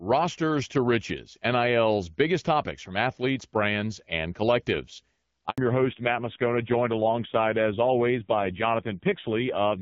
Rosters to Riches, NIL's biggest topics from athletes, brands, and collectives. I'm your host, Matt Moscona, joined alongside, as always, by Jonathan Pixley of